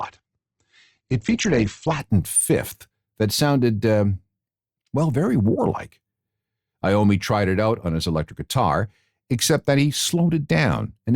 It featured a flattened fifth that sounded, um, well, very warlike. Iommi tried it out on his electric guitar, except that he slowed it down and